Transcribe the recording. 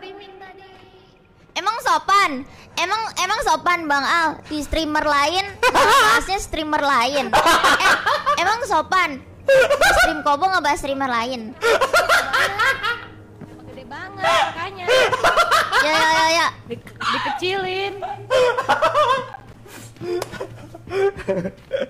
streaming tadi. Emang sopan. Emang emang sopan Bang Al di streamer lain, bahasnya streamer lain. Eh, emang sopan. Stream Kobo ngebahas streamer lain. Gede banget. Di dikecilin.